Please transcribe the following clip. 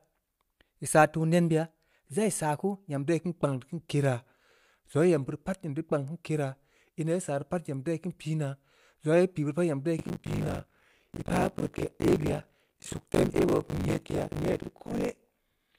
beya-ii saa tuu nen beya, ii zaa ii saa kuu, nyam dai-dai kpang dii keun keraa, zongha ii em beuri pat, dai kpank dii keun kera, ina ii saa rii geu pat nyam dai keun pii naa, zongha ii pii beuri pat nyam dai keun pii naa, ii peudke aibeya. ii suk tem aibe oo kum nyedkeya, keu neh teu koole,